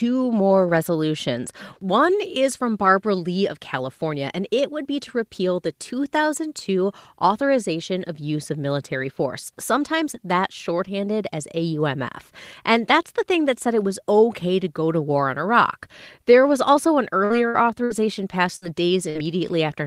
two more resolutions. One is from Barbara Lee of California, and it would be to repeal the 2002 authorization of use of military force, sometimes that's shorthanded as AUMF. And that's the thing that said it was okay to go to war on Iraq. There was also an earlier authorization passed in the days immediately after